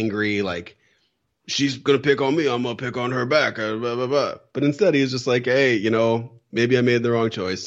angry, like she's gonna pick on me, I'm gonna pick on her back, uh, blah, blah, blah. But instead, he was just like, hey, you know, maybe I made the wrong choice.